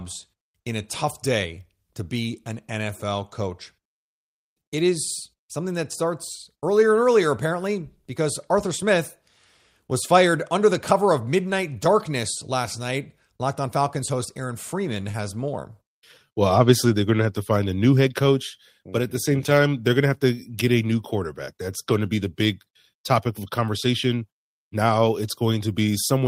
in a tough day to be an NFL coach. It is something that starts earlier and earlier, apparently, because Arthur Smith was fired under the cover of midnight darkness last night. Locked on Falcons host Aaron Freeman has more well, obviously they're going to have to find a new head coach, but at the same mm-hmm. time, they're going to have to get a new quarterback. That's going to be the big topic of conversation. Now it's going to be someone